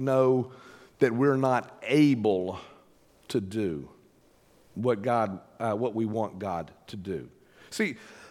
know that we're not able to do what God, uh, what we want God to do. See,